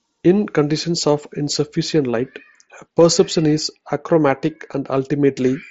In conditions of insufficient light, perception is achromatic and ultimately,